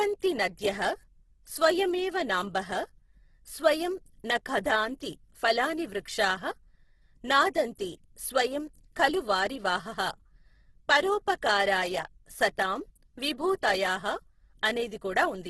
పిబన్తీ నధ్యః స్వయమేవ నాంభః, స్వయం న ఖాదన్తి ఫలాని వృక్షాః, నాదన్తి స్వయం ఖలు వారివాహాః, పరోపకారాయ సతాం విభూతయాః అనేది కూడా ఉంది.